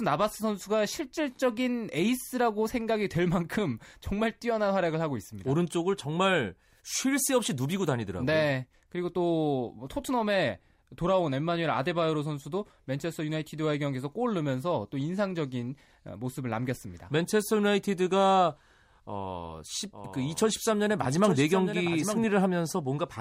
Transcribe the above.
나바스 선수가 실질적인 에이스라고 생각이 될 만큼 정말 뛰어난 활약을 하고 있습니다. 오른쪽을 정말 쉴 새 없이 누비고 다니더라고요. 네. 그리고 또 뭐 토트넘의 돌아온 엠마뉴엘 아데바요로 선수도 맨체스터 유나이티드와의 경기에서 골 넣으면서 또 인상적인 어, 모습을 남겼습니다. 맨체스터 유나이티드가 어, 10, 그 2013년에 마지막 4경기 승리를 하면서 뭔가